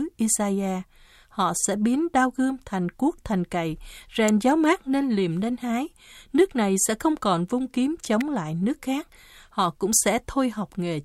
Isaiah – họ sẽ biến đao gươm thành cuốc thành cày, rèn giáo mát nên liềm nên hái. Nước này sẽ không còn vung kiếm chống lại nước khác, họ cũng sẽ thôi học nghề